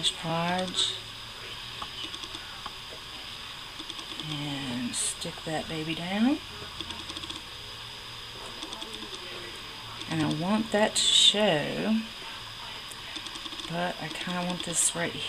Podge. And stick that baby down. And I want that to show, but I kind of want this right